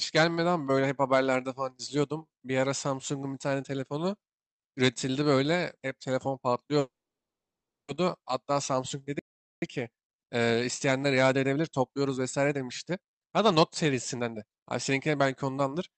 hiç gelmeden böyle hep haberlerde falan izliyordum. Bir ara Samsung'un bir tane telefonu üretildi böyle. Hep telefon patlıyordu. Hatta Samsung dedi ki "Ee, isteyenler iade edebilir topluyoruz vesaire demişti. Adam Note serisindendi. Abi seninkine belki ondandır.